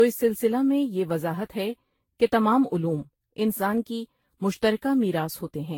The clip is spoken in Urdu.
اس سلسلہ میں یہ وضاحت ہے کہ تمام علوم انسان کی مشترکہ میراث ہوتے ہیں۔